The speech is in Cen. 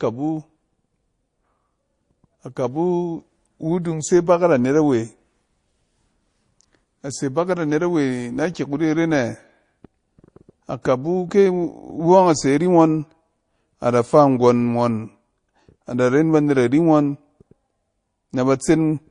kabu. Akabu, i wu dun se bakat na net awe. A se bakat na net awe. A se bakat na net awe na ki kuri iren ɛakabu ke i-iwu ɔng ase ri ngɔn ada fa nggɔn ngɔn ada ren banet ari ngɔn nɛ ba sten